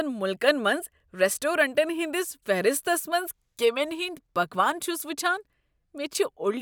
ملکن منٛز ریسٹورینٹن ہنٛدس فہرستس منٛز کیٚمین ہٕندۍ پکوان چھس وٕچھنان، مےٚ چھ